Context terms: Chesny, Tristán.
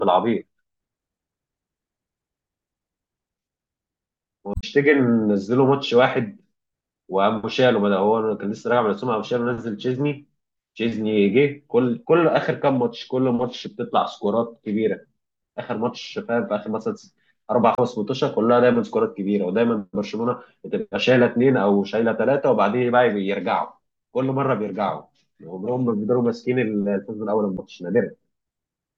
بالعبيط هو تريشتجن نزله ماتش واحد وابو شالو بدأ هو كان لسه راجع من السومه ابو شالو نزل تشيزني تشيزني جه كل كل اخر كام ماتش كل ماتش بتطلع سكورات كبيره اخر ماتش فاهم في اخر مثلا اربع خمس ماتشات كلها دايما سكورات كبيره ودايما برشلونه بتبقى شايله اثنين او شايله ثلاثه وبعدين بقى بيرجعوا كل مره بيرجعوا عمرهم ما بيقدروا ماسكين الفوز من اول الماتش نادرا